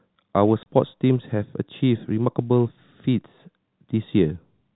our sports teams have achieve remarkable feats this year